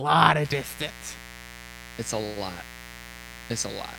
lot of distance. It's a lot. It's a lot.